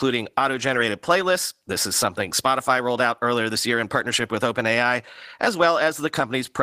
including auto generated playlists. This is something Spotify rolled out earlier this year in partnership with OpenAI, as well as the company's